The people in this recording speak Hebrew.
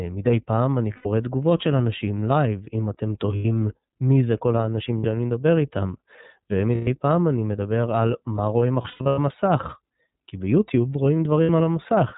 מדי פעם אני קורא תגובות של אנשים לייב, אם אתם תוהים מי זה כל האנשים שאני מדבר איתם, ומדי פעם אני מדבר על מה רואים עכשיו על המסך, כי ביוטיוב רואים דברים על המסך.